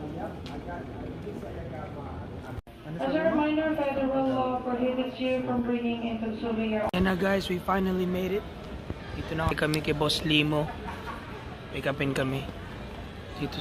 As a reminder, federal law uh, prohibits from bringing and consuming your... na guys, we finally made it. Dito na kami kay Boss Limo. Pick upin kami dito